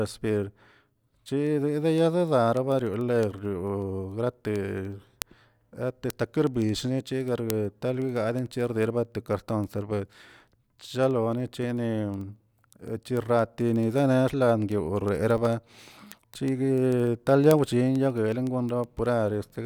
recibir chi yiydidaa bario lergə por grate grate starbich chegurcgue taa gadelan cherbuentar de karton serbes chalone chene chirratini nexlangdioꞌeraba chitalagden lengono puerar